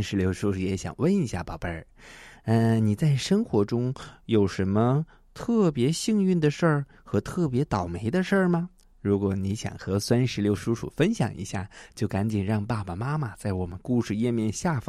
石榴叔叔也想问一下宝贝儿，嗯，你在生活中有什么特别幸运的事儿和特别倒霉的事儿吗？如果你想和酸石榴叔叔分享一下，就赶紧让爸爸妈妈在我们故事页面下方